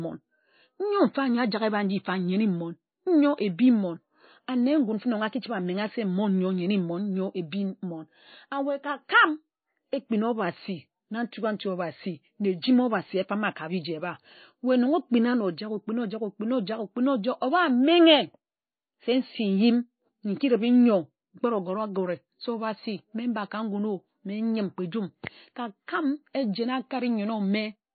mmon ńyo mfa n̄yo ajak ebad nji mfa nyene mmon. Ńyo ébi mmon ane n̄yun fene erońg aki chibe aringha se mmon n̄yo nyene mmon nyo ebhi mmon. And weh ka kam ekpin obhasi na ntug-a-ntu obhasi na ejimi obhasi efama ka biji eba. Weh nnon okpin a ano ojak okpina ojak okpina ojak okpina ojak oba menghe se nsi njim ńyi nki ribhe ńyor kpad ogora agȯra agȯre se obhasi mme mbá ka ngún o mme nyim kpe ejum ka kám ejen akád-e-nyen ōmẹ